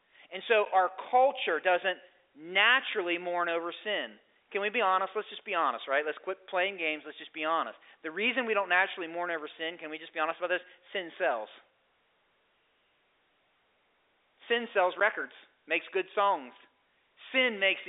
And so our culture doesn't naturally mourn over sin. Can we be honest? Let's just be honest, right? Let's quit playing games. Let's just be honest. The reason we don't naturally mourn over sin, can we just be honest about this? Sin sells. Sin sells records, makes good songs. Sin makes